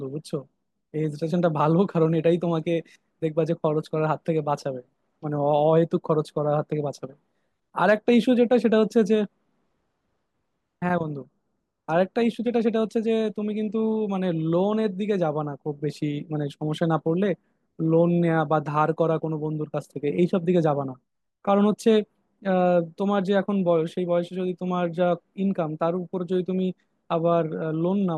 বুঝছো এই হেজিটেশনটা ভালো কারণ এটাই তোমাকে দেখবা যে খরচ করার হাত থেকে বাঁচাবে মানে অ- অহেতুক খরচ করার হাত থেকে বাঁচাবে আর একটা ইস্যু যেটা সেটা হচ্ছে যে হ্যাঁ বন্ধু আরেকটা ইস্যু যেটা সেটা হচ্ছে যে তুমি কিন্তু মানে লোনের দিকে যাবা না খুব বেশি মানে সমস্যা না পড়লে লোন নেওয়া বা ধার করা কোনো বন্ধুর কাছ থেকে এইসব দিকে যাবা না কারণ হচ্ছে আহ, তোমার যে এখন বয়স সেই বয়সে যদি তোমার যা ইনকাম তার উপর যদি তুমি আবার লোন নাও